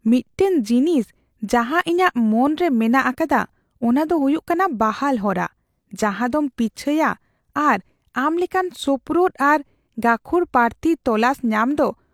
ᱢᱤᱫᱴᱟᱝ ᱡᱤᱱᱤᱥ ᱡᱟᱦᱟᱸ ᱤᱧᱟᱹᱜ ᱢᱚᱱᱨᱮ ᱢᱮᱱᱟᱜ ᱟᱠᱟᱫᱟ ᱚᱱᱟ ᱫᱚ ᱦᱩᱭᱩᱜ ᱠᱟᱱᱟ ᱵᱟᱦᱟᱞ ᱦᱚᱨᱟ, ᱡᱟᱦᱟᱸᱫᱚᱢ ᱯᱤᱪᱷᱟᱹᱭᱟ ᱟᱨ ᱟᱢ ᱞᱮᱠᱟᱱ ᱥᱳᱯᱨᱳᱫ ᱟᱨ ᱜᱟᱠᱷᱩᱲ ᱯᱟᱨᱛᱷᱤ ᱛᱚᱞᱟᱥ ᱧᱟᱢ ᱫᱚ